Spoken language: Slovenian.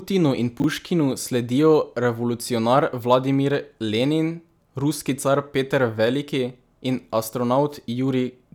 Putinu in Puškinu sledijo revolucionar Vladimir Lenin, ruski car Peter Veliki in astronavt Jurij